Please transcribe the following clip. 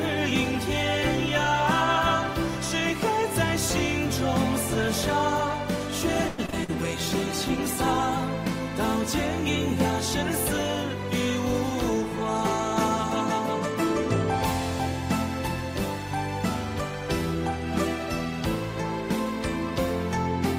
生死已无话。